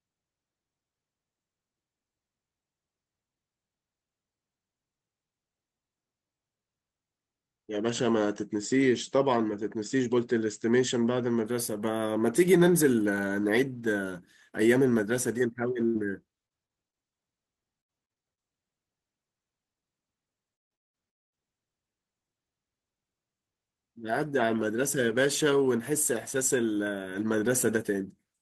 يا باشا ما تتنسيش طبعا ما تتنسيش بولت الاستيميشن بعد المدرسة بقى ما تيجي ننزل آه، نعيد آه، أيام المدرسة دي نحاول ن- نعدي على المدرسة يا باشا ونحس إحساس ال- آه، المدرسة ده تاني